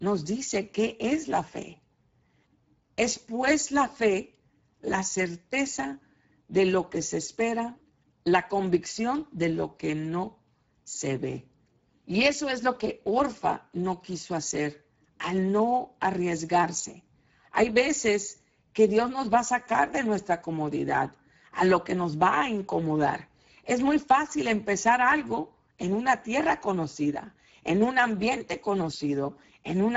nos dice qué es la fe. Es pues la fe la certeza de lo que se espera, la convicción de lo que no se ve. Y eso es lo que Orfa no quiso hacer al no arriesgarse. Hay veces que Dios nos va a sacar de nuestra comodidad, a lo que nos va a incomodar. Es muy fácil empezar algo en una tierra conocida, en un ambiente conocido, en una